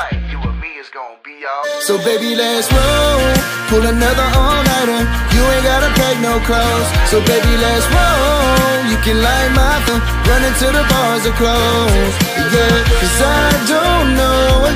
flight. You and me, it's gonna be alright. Yeah. So baby, let's roll. Pull another all-nighter. You ain't gotta pack no clothes. So baby, let's roll. You can light my Run until the bars are closed. Yeah, cause I don't know what